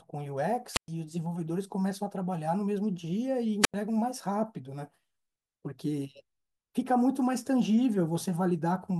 com o UX e os desenvolvedores começam a trabalhar no mesmo dia e entregam mais rápido, né? Porque fica muito mais tangível você validar com